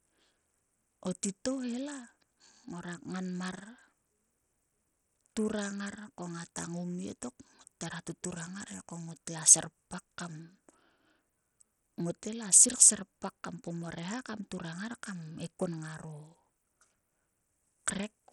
o titou he ola ngorak ngan mar turang ngar ko ngata ngoumie tok ngot thera tuturang ngar ko ngotla serpak kam. Ngot ngai la sir serpak kamkpom o reha kam turana ngar kam ekon ngaro krek